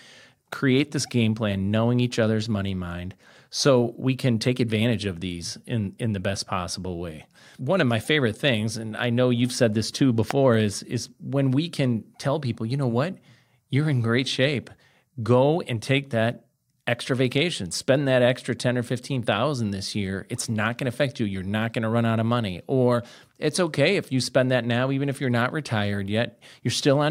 create this game plan knowing each other's money mind so we can take advantage of these in, in the best possible way. One of my favorite things, and I know you've said this too before, is is when we can tell people, you know what, you're in great shape. Go and take that extra vacation. Spend that extra 10 or 15,000 this year. It's not going to affect you. You're not going to run out of money. Or it's okay if you spend that now even if you're not retired yet. You're still on